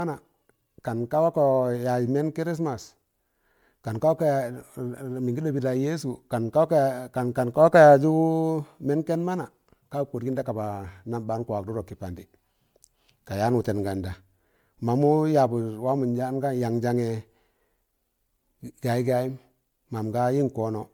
mana, kan ka wakọ yaz mẹn kirismas, kaịn ka wako mini neẹn laị yẹsụ, kan ka wakọ yaaz mẹn kẹn mana, ka pọtgịn da kaba nam ɓaan kwagụtgọ kị pandị, ka yaan wụtẹn ganda ma mụ yabụt wamọ njaan gayị yan jang, gayị gayịm, man ga yịn kọnọ.